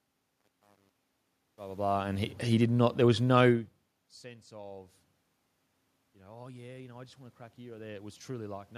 It's gonna come, blah blah blah. And he he did not. There was no sense of. You know, oh yeah, you know, I just want to crack here or there. It was truly like, no,